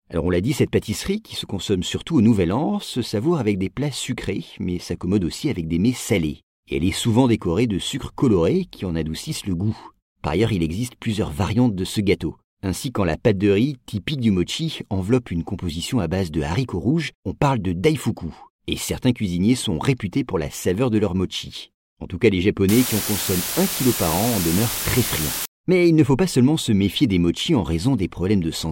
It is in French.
Alors on l'a dit, cette pâtisserie, qui se consomme surtout au Nouvel An, se savoure avec des plats sucrés, mais s'accommode aussi avec des mets salés. Et elle est souvent décorée de sucres colorés qui en adoucissent le goût. Par ailleurs, il existe plusieurs variantes de ce gâteau. Ainsi, quand la pâte de riz, typique du mochi, enveloppe une composition à base de haricots rouges, on parle de daifuku, et certains cuisiniers sont réputés pour la saveur de leur mochi. En tout cas, les Japonais qui en consomment 1 kg par an en demeurent très friands. Mais il ne faut pas seulement se méfier des mochis en raison des problèmes de santé